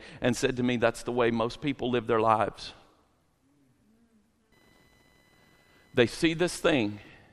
and said to me, That's the way most people live their lives. They see this thing